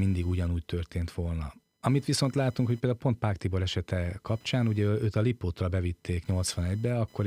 mindig ugyanúgy történt volna. Amit viszont látunk, hogy például pont Pák Tibor esete kapcsán, ugye őt a Lipótra bevitték 81-be, akkor